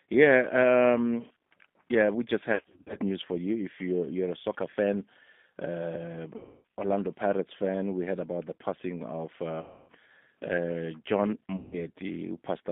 yeah, um, yeah, we just have some bad news for you. If you you're a soccer fan, uh, Orlando Pirates fan, we heard about the passing of um, uh, John Moeti, who passed